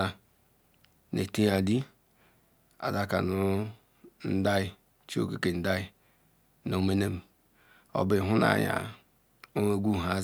ne zen ayam nu gunu zily iya ca-un nelle ndie chukwuke nanem obu thu nayin